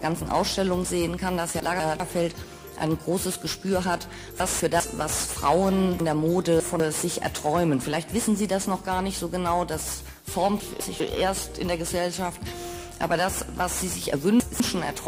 ganzen Ausstellung sehen kann, dass Herr Lagerfeld ein großes Gespür hat für das, was Frauen von der Mode sich erträumen. Vielleicht wissen sie das noch gar nicht so genau, das formt sich erst in der Gesellschaft. Aber das, was sie sich erwünschen,